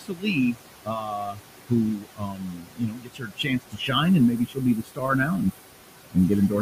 Lee, uh, who, um, you know, gets her chance to shine and maybe she'll be the star now and, and get